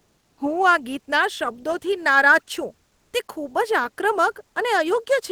હું આ ગીતના શબ્દોથી નારાજ છું. તે ખૂબ જ આક્રમક અને અયોગ્ય